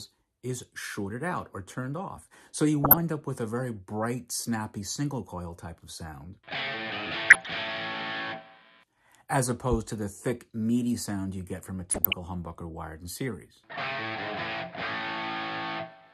is shorted out or turned off. So you wind up with a very bright, snappy single coil type of sound as opposed to the thick, meaty sound you get from a typical humbucker wired in series.